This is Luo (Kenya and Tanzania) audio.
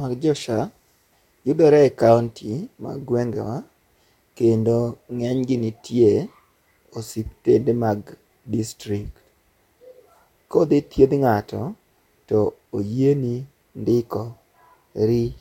mag jo SHA yudore e kaonti mag gwengewa kendo ng'enygi nitie osiptende mag distrik. Kodhi thiedh ng'ato to oyieni ndikori